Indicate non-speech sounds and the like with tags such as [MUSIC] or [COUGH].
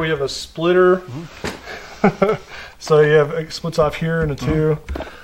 We have a splitter. Mm-hmm. [LAUGHS] so you have it splits off here into 2 mm-hmm.